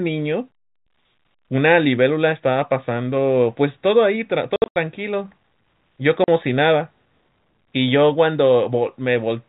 niño, una libélula estaba pasando, pues todo ahí, tra- todo tranquilo, yo como si nada. Y yo cuando vol- me volteé